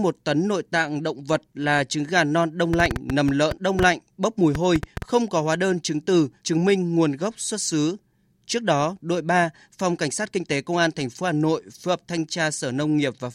một tấn nội tạng động vật là trứng gà non đông lạnh, nầm lợn đông lạnh, bốc mùi hôi, không có hóa đơn chứng từ chứng minh nguồn gốc xuất xứ, Trước đó, đội 3, Phòng Cảnh sát Kinh tế Công an thành phố Hà Nội phối hợp thanh tra Sở Nông nghiệp và